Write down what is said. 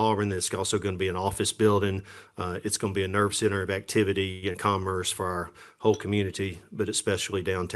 Auburn that's also going to be an office building. Uh, it's going to be a nerve center of activity and commerce for our whole community, but especially downtown